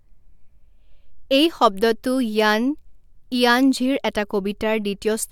এই শব্দটো য়ান ইয়ানঝিৰ এটা কবিতাৰ দ্বিতীয়